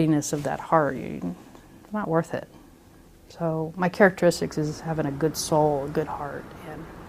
prettiness of that heart, you, it's not worth it. So my characteristics is having a good soul, a good heart. And